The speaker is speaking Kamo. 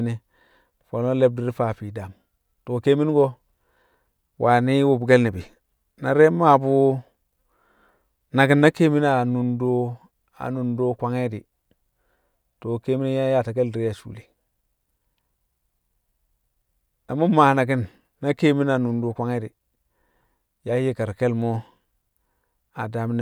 e, fo̱no̱ le̱bdi̱r faa fii daam. To̱ keemin ko̱ wani̱ wṵbke̱l ni̱bi̱, na di̱re̱ mmaa bṵ naki̱n na keemin a numdo, a nundo kwange̱ di̱, to̱ keemin yang yaati̱ke̱l di̱re̱ a shuule. Na mṵ mmaa naki̱n na keemin a nundo kwange̱ di̱ yang yi̱karke̱l mo̱ a daam